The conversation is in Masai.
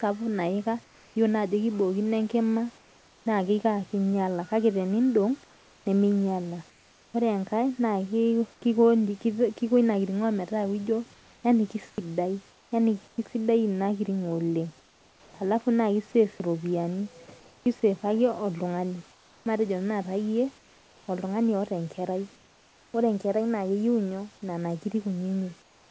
sapuk naikaa iyiolo naa ajoo keibookino enkima naa keikoo aa , keinyala kake teniindong nemeinyala ore enkae naa keiko ina kiringoo metaa keisidai ina kiringo oleng alafu naa keisave iropiyiani matejo tanata iyie oltungani oata enkerai ore enkerai naa keyiu inyoo , nana kirik kunyinyik